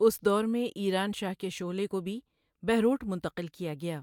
اس دور میں 'ایران شاہ کے شعلے' کو بھی بہروٹ منتقل کیا گیا۔